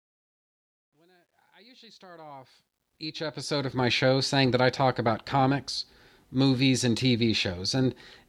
when I, I usually start off each episode of my show saying that I talk about comics, movies, and TV shows. And